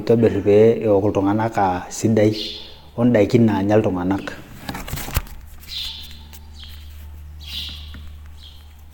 oitobir peok iltunganak aa sidai naanya iltunganak .